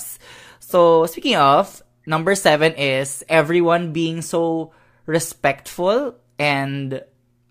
So speaking of, number seven is everyone being so respectful and